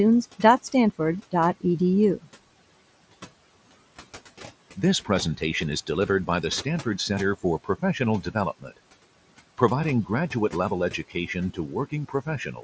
itunes.stanford.edu. This presentation is delivered by the Stanford Center for Professional Development, providing graduate level education to working professionals